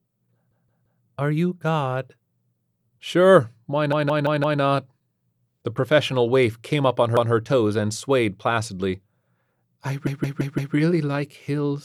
Are you God? Sure, why not? The professional waif came up on her toes and swayed placidly. I really like hills.